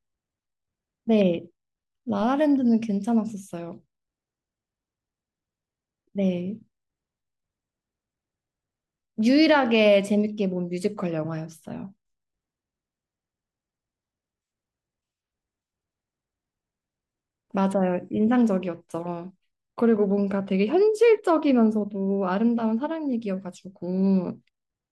네 라라랜드는 괜찮았었어요. 네 유일하게 재밌게 본 뮤지컬 영화였어요. 맞아요. 인상적이었죠. 그리고 뭔가 되게 현실적이면서도 아름다운 사랑 얘기여가지고,